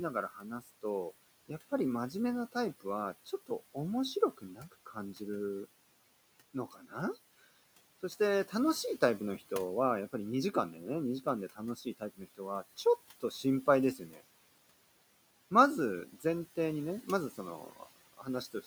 ながら話すとやっぱり真面目なタイプはちょっと面白くなく感じるのかなそして楽しいタイプの人はやっぱり2時間でね2時間で楽しいタイプの人はちょっと心配ですよね。まず前提にねまずその話とし